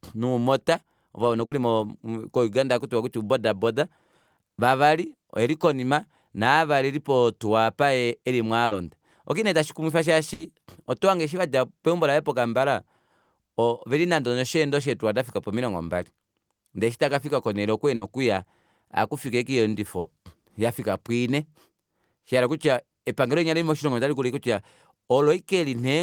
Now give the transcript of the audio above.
noumota nokuli ko uganda ohakutiwa ou bota bota vavali eelikonima naavali eeli potuwa aapa yee elimo alonda. Okwali nee tashikumwifa shaashi oto hange eshi vadja peumbo laye po kampala oveli nande ono sheendo sheetuwa dafika pomilongo mbali ndee eshi takafika konele oko ena okuya ohakufiki ashike oyeendifo yafika pwiinhe shahala kutya epangelo linya lilimoshilongo olo ashike lina